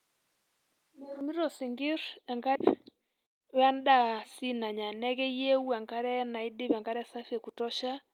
metumito isinkirr enkare ,we ndaa si nanyaa niaku keyieu enkare naidip enkare safi ya kutosha